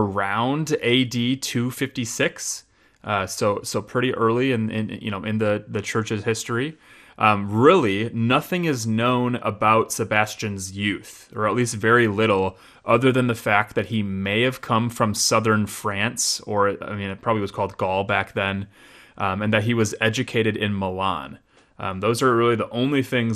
around AD 256. Uh, so so pretty early in, in you know in the the church's history um, really, nothing is known about Sebastian's youth, or at least very little, other than the fact that he may have come from southern France, or I mean, it probably was called Gaul back then, um, and that he was educated in Milan. Um, those are really the only things